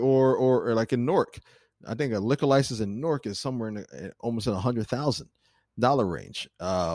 or, or or like in Newark. I think a liquor license in Newark is somewhere in a, eh, almost in a hundred thousand dollar range. Uh,